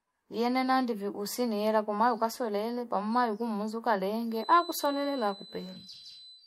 Yene ndani usi niela kwamaana ukasolie pamayo kumuzuka leenge akusalulile la kupenda.